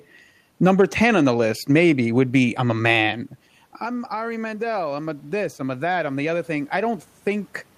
number ten on the list maybe would be I'm a man. I'm Ari Mandel. I'm a this. I'm a that. I'm the other thing. I don't think